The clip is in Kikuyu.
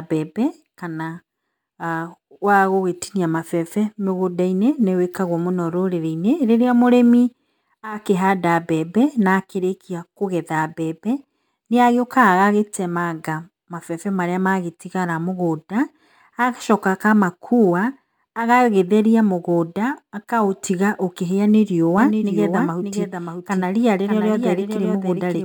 mbembe kana wa gũgĩtinia mabebe mũgũnda-inĩ nĩ wĩkagwo mũno rũrĩrĩ-inĩ. Rĩrĩa mũrĩmi akĩhanda mbembe na akĩrĩkia kũgetha mbembe, nĩagĩũkaga agagĩtemanga mabebe marĩa magĩtigara mũgũnda, agacoka akamakua, agagĩtheria mũgũnda, akaũtiga ũkĩhĩa nĩ riũa nĩgetha mahuti kana ria rĩrĩa rĩkĩrĩ mũgũnda